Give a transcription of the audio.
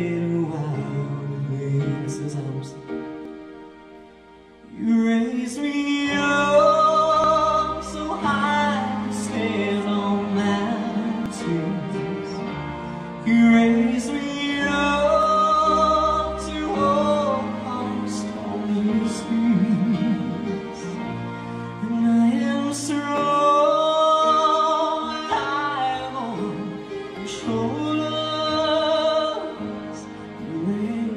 a while in his arms. You raised me up so high, you stayed on mountains. You raised me up to walk on stormy seas, and I am strong. I'm on shore.